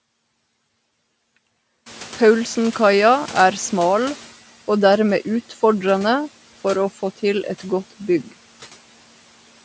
Paulsenkaia er smal og dermed utfordrende for å få til et godt bygg.